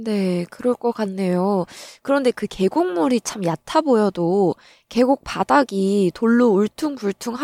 네, 그럴 것 같네요. 그런데 그 계곡물이 참 얕아 보여도 계곡 바닥이 돌로 울퉁불퉁